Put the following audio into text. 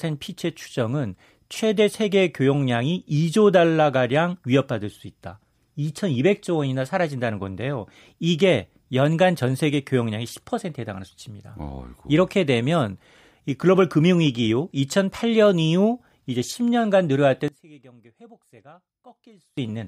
피체 추정은 최대 세계 교역량이 2조 달러가량 위협받을 수 있다. 2,200조 원이나 사라진다는 건데요. 이게 연간 전 세계 교역량의 10%에 해당하는 수치입니다. 어이구. 이렇게 되면 이 글로벌 금융위기 이후 2008년 이후 이제 10년간 늘어왔던 세계 경제 회복세가 꺾일 수 있는